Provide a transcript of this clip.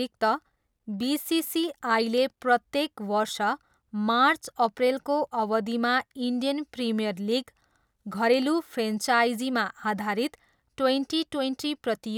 बिसिसिआईले प्रत्येक वर्ष मार्च अप्रेलको अवधिमा इन्डियन प्रिमियर लिग, घरेलु फ्रेन्चाइजीमा आधारित ट्वेन्टी ट्वेन्टी